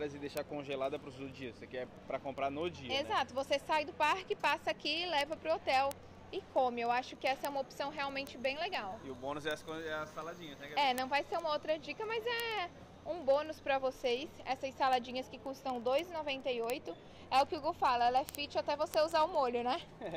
e deixar congelada para os dias. Isso aqui é para comprar no dia. Né? Exato. Né? Você sai do parque, passa aqui, leva para o hotel e come. Eu acho que essa é uma opção realmente bem legal. E o bônus é as, é saladinha, saladinhas, né? É, não vai ser uma outra dica, mas é um bônus para vocês, essas saladinhas que custam 2,98 É o que o Gu fala, ela é fit até você usar o molho, né?